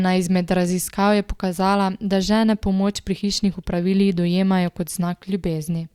Ena izmed raziskav je pokazala, da žene pomoč pri hišnih opravilih dojemajo kot znak ljubezni.